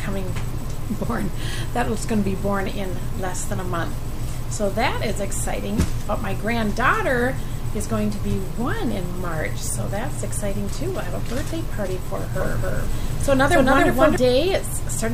coming born. That was going to be born in less than a month. So that is exciting. But my granddaughter is going to be one in March, so that's exciting too. I have a birthday party for her. So another wonderful day. It's starting